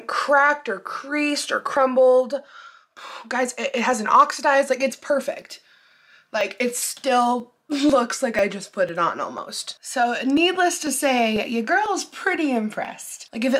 cracked or creased or crumbled. Guys, it, it hasn't oxidized. Like it's perfect. Like it's still looks like I just put it on almost. So needless to say, your girl's pretty impressed. Like if it